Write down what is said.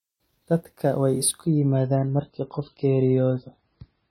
Dadka wai uskiyimadhan marki qof kageryodh.